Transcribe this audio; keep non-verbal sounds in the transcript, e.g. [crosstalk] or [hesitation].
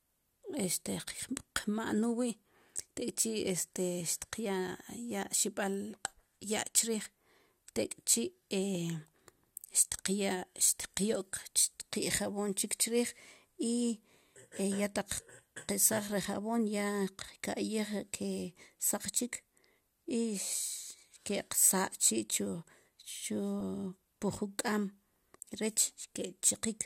Este qmanul wi' tek'chi' este xtqya'n ya' xib'al ya' chriij tek'chi' [hesitation] xtqya xtqyo'k ki' jabon chik chriij i [noise] ya taq tqkesaaj ri jabon ya qka'yij ke saq chik i xke'q saa' chi chu pwu ju k'aam rech xki' chiqik